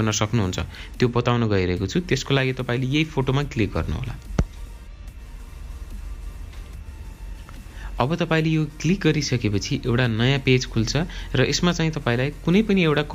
गर्न सक्नुहुन्छ त्यो बताउन गइरहेको छु त्यसको लागि तपाईँले यही फोटोमा क्लिक गर्नुहोला अब तपाईँले यो क्लिक गरिसकेपछि एउटा नयाँ पेज खुल्छ र यसमा चाहिँ तपाईँलाई कुनै पनि एउटा